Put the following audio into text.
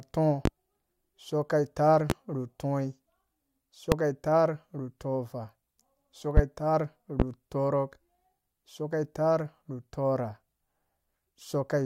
tɔɔ, isɔkka itarr ru tɔi, isɔkka itarr ru tɔvaa, isɔkka itarr ru tɔrɔk, isɔkka itarr ru tɔra, isɔkka